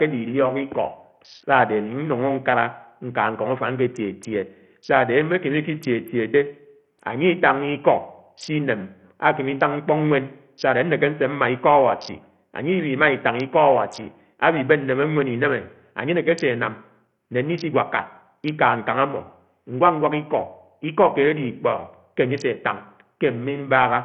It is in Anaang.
nte iliok iko sá-ade ami núngo nkádá ñká ufán nké tie tie. Sá adé mmekeme ñkètietie dé anye itángá iko siném ekame itáng ñkpo ñwén sa-ade néké nsémá ikọAwasi ánye ma itang ikọ Awasi awibén némé nwén inémé anye aneke ase ánám né nisinwáká ika ñkáng amo ñwa-ñwák iko, iko kéed ade ikpóng ke ánye asé àtány ke mmé mbáhá.